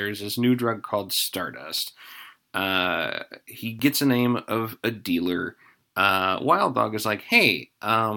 There's this new drug called Stardust. Uh, he gets a name of a dealer. Uh, Wild Dog is like, hey, um,